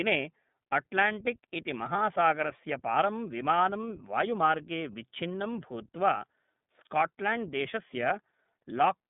दिने अट्लाण्टिक् इति महासागरस्यपारं विमानं वायुमार्गे विच्छिन्नं भूत्वा स्काट्लाण्ड्देशस्य